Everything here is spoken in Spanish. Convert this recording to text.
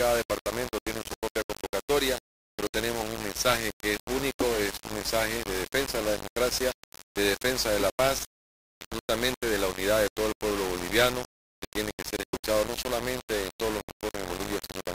cada departamento tienen su propia convocatoria, pero tenemos un mensaje que es único, es un mensaje de defensa de la democracia, de defensa de la paz y justamente de la unidad de todo el pueblo boliviano que tiene que ser escuchado no solamente en todos los rincones de Bolivia, sino